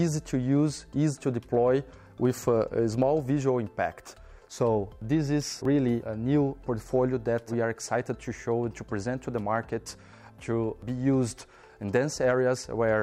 easy to use, easy to deploy with uh, a small visual impact. So this is really a new portfolio that we are excited to show and to present to the market to be used in dense areas where